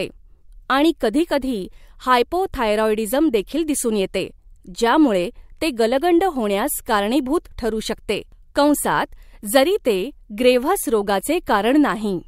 आणि कधीकधी हायपोथायरॉईडीझम देखील दिसून येते, ज्यामुळे ते गलगंड होण्यास कारणीभूत ठरू शकते कंसात जरी ते ग्रेव्हस रोगाचे कारण नाही.